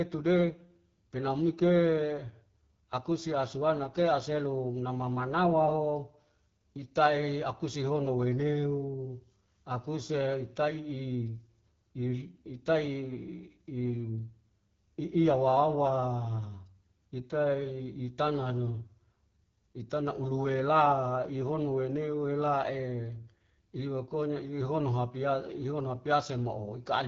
tetu de penamuike akuse asuwana ke aselu nama manawa o itae akuse homo woeneo akuse itai'i i itai'i i i iya wawa itaei itana na itana nauluwe la ihono wenewe la'e iwakonya inihono hapiya ihono hapiyase mo'o